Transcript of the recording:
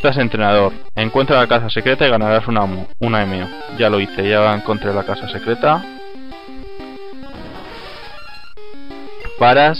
Estás entrenador. Encuentra la casa secreta y ganarás una, una M. Ya lo hice, ya encontré la casa secreta. Paras.